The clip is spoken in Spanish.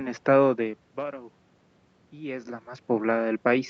en estado de Borough, y es la más poblada del país.